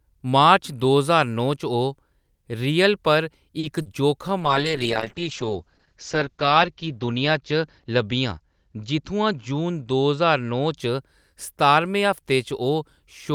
मार्च दो ज्हार नौ च, ओह्‌‌ रियल पर इक जोखम आह्‌‌‌ले रियलिटी शो सरकार की दुनिया च लब्भियां, जित्थुआं जून दो ज्हार नौ च सतारमें हफ्ते च ओह्‌‌ शो